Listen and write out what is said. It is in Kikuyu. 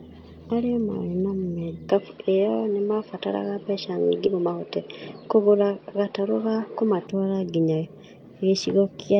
Arĩa maarĩ na marikabu ĩyo nĩ maabataraga mbeca nyingĩ nĩguo mahote kũgũra gatarũ ga kũmatwara nginya gĩcigo kĩa